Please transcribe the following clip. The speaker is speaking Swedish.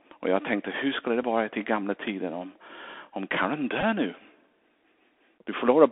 Och jag tänkte hur skulle det varit i gamla tider om, om Karen dör nu? Du förlorar